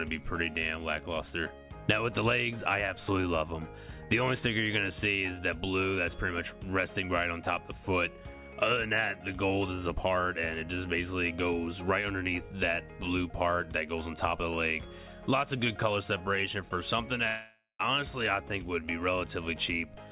to be pretty damn lackluster now with the legs, I absolutely love them. The only sticker you're gonna see is that blue that's pretty much resting right on top of the foot. Other than that, the gold is a part and it just basically goes right underneath that blue part that goes on top of the leg. Lots of good color separation for something that honestly I think would be relatively cheap.